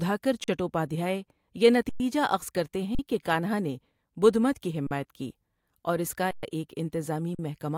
سدھاکر چٹوپادھیائے یہ نتیجہ اخذ کرتے ہیں کہ کانہا نے بدھ مت کی حمایت کی اور اس کا ایک انتظامی محکمہ